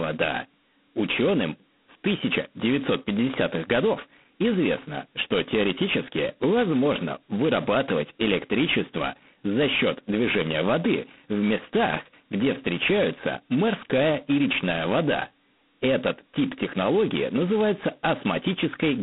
вода. Ученым с 1950-х годов известно, что теоретически возможно вырабатывать электричество за счет движения воды в местах, где встречаются морская и речная вода. Этот тип технологии называется осматической